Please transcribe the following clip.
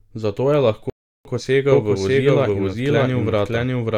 Zato je lahko roko segel v vozila in odklenil vrata.